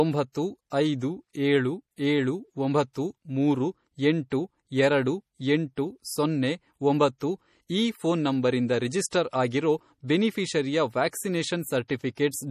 ಒಂಬತ್ತು, ಐದು, ಏಳು, ಏಳು, ಒಂಬತ್ತು, ಮೂರು, ಎಂಟು, ಎರಡು, ಎಂಟು, ಸೊನ್ನೆ, ಒಂಬತ್ತು, ಈ ಫ಼ೋನ್ ನಂಬರಿಂದ ರಿಜಿಸ್ಟರ್ ಆಗಿರೋ ಬೆನಿಫಿ಼ಷರಿಯ ವ್ಯಾಕ್ಸಿನೇಷನ್ ಸರ್ಟಿಫಿ಼ಕೇಟ್ಸ್